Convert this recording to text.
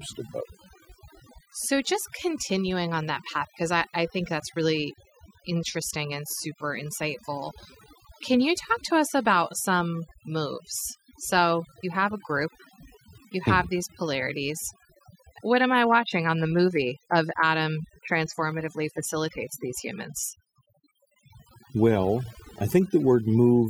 of both. So, just continuing on that path, because I, I think that's really interesting and super insightful. Can you talk to us about some moves? So, you have a group, you hmm. have these polarities. What am I watching on the movie of Adam transformatively facilitates these humans? Well, I think the word move